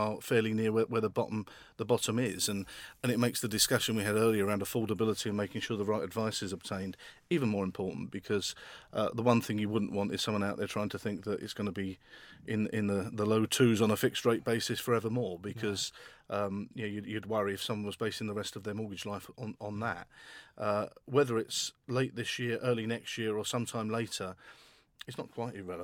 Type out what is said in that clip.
are fairly near where, where, the bottom the bottom is, and and it makes the discussion we had earlier around affordability and making sure the right advice is obtained even more important because uh, the one thing you wouldn't want is someone out there trying to think that it's going to be in in the, the low twos on a fixed rate basis forevermore because um, you know, you'd, you'd, worry if someone was basing the rest of their mortgage life on on that. Uh, whether it's late this year, early next year, or sometime later it's not quite irrelevant.